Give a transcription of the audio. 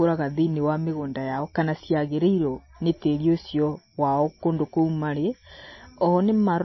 thĩiniĩ wa mĩgũnda yao kana ciagĩrĩirwo nĩtĩĩri wao kũndũ kũu marĩ oho nĩmaroraga